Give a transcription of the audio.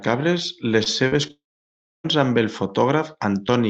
remarcables les seves amb el fotògraf Antoni